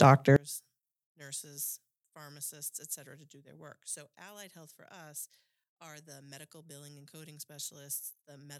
doctors, nurses, pharmacists, et cetera, to do their work. So, allied health for us are the medical billing and coding specialists, the